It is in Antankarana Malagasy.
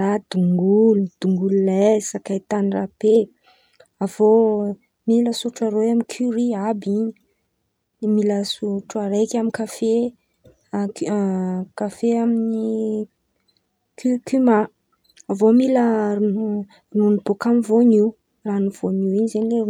dongolo, dongololay, sakaitan̈y rape, avy eo mila sotro aroe amy kiory àby in̈y, mila sotro araiky amy kafe kafe amy kiorikima, avy eo mila ron̈ono bôka amy vônio, ran̈o vônio in̈y zen̈y le